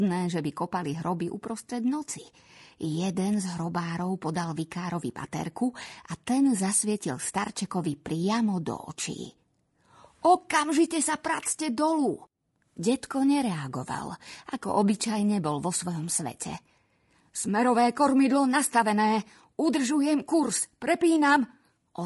čudné, že by kopali hroby uprostred noci. Jeden z hrobárov podal vikárovi paterku a ten zasvietil starčekovi priamo do očí. Okamžite sa practe dolu! Detko nereagoval, ako obyčajne bol vo svojom svete. Smerové kormidlo nastavené, udržujem kurz, prepínam,